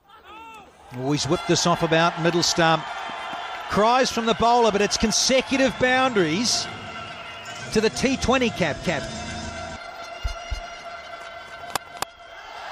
Oh, he's whipped this off about middle stump. Cries from the bowler, but it's consecutive boundaries to the T20 captain.